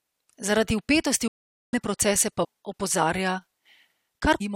Zaradi vpetosti procese pa opozarja, kar naredimo